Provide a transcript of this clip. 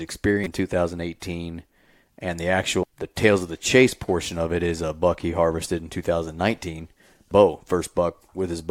experiences in 2018, and the actual the tales of the chase portion of it is a buck he harvested in 2019 bow, first buck with his